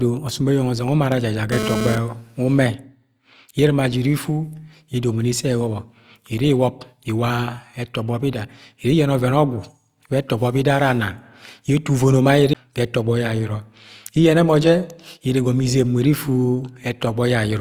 ọsọm eyeng ọzẹng umara jẹ ja ga ẹtọgbo e̱ umẹ. Irɨma jẹ iri ifu idomoni issẹ e̱wọ wọbọ. Iri iwọb iwa ẹtogbọ bida. Iri iyẹnẹ ọvẹn ọgwu yẹ ẹtọgbọ bida ara ana yẹ eto uvono ma ye iri ge ẹtọgbọ ya ayọrọ iye̱ne̱ mọ je, iri igomọ izẹp nwẹ iri ifu ẹtọgbọ ya ayyọrọ